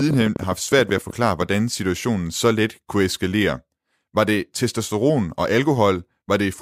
sidenhen haft svært ved at forklare, hvordan situationen så let kunne eskalere. Var det testosteron og alkohol? Var det